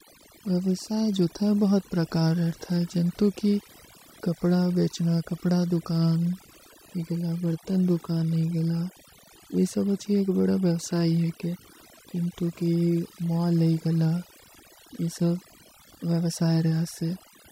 ଵେଵସାଯ ଜୋ ଥା ହୈ, ବହୁତ ପ୍ରକାର ହୈ ଥା, ଜିନ୍ଟୁ କୀ କପଡା ବେଚନା, କପଡା ଦୁକାନ ହୀ ଗଲା, ବରତନ ଦୁକାନ ହୀ ଗଲା, ଯେ ସବ ଅଚ୍ଛୀ ଏକ ବଡା ଵେଵସାଯ ହୈ କେ, ଜିନ୍ଟୁ କୀ ମଲ ହୀ ଗଲା, ଯେ ସବ ଵେଵସାଯ ରହା ସେ,